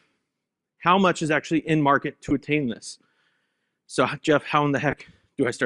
how much is actually in market to attain this. So Jeff, how in the heck do I start